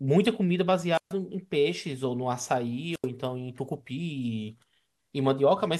muita comida baseada em peixes, ou no açaí, então em tucupi e mandioca, mas